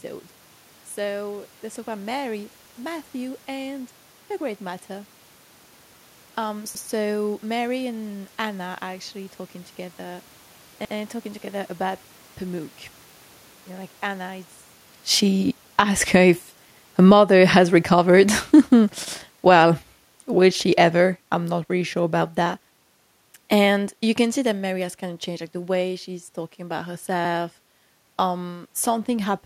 episode. So, let's talk about Mary, Matthew, and the great matter. Um, so Mary and Anna are actually talking together and talking together about Pamuk you know, like Anna, she asked her if her mother has recovered. well, will she ever? I'm not really sure about that. And you can see that Mary has kind of changed, like the way she's talking about herself. Um, something happened